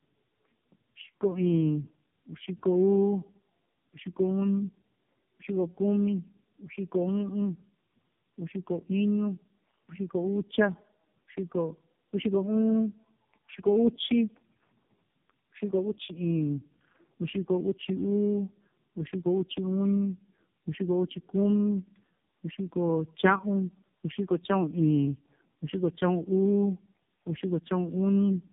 uxiko iin, uxiko uu, uxiko uñi, uxiko kumi, uxiko u'un, uxiko iñu, uxiko ucha, uxiko uxiko ɨɨn, uxiko uchi, uxiko uchi iin, uxiko uchi uu, uxiko uchi uñi, uxiko uchi kumi, uxiko cha'un, uxiko cha'un iin, uxiko cha'un uu, uxiko cha'un uñi.